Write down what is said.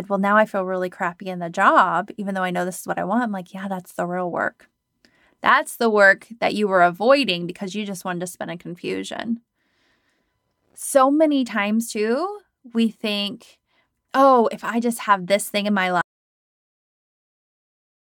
Well, now I feel really crappy in the job, even though I know this is what I want. I'm like, Yeah, that's the real work. That's the work that you were avoiding because you just wanted to spin in confusion. So many times, too, we think, oh, if I just have this thing in my life,